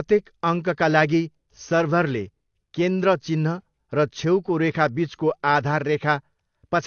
प्रत्येक अङ्कका लागि, सर्भरले केन्द्र चिह्न र छेउको रेखा बिचको आधार रेखा